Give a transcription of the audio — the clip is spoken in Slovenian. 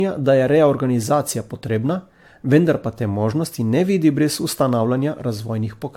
da je reorganizacija potrebna, vendar pa te možnosti ne vidi brez ustanavljanja razvojnih